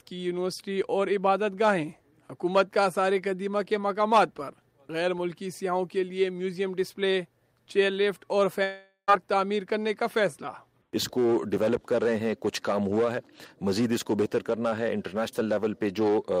की यूनिवर्सिटी और इबादत गाहें हुकूमत का आसार कदीमा के मकाम पर गैर मुल्की सियाहों के लिए म्यूज़ियम डिस्प्ले चेयर लिफ्ट और पार्क तामीर करने का फैसला इसको डेवलप कर रहे हैं कुछ काम हुआ है मज़ीद इसको बेहतर करना है इंटरनेशनल लेवल पे जो आ,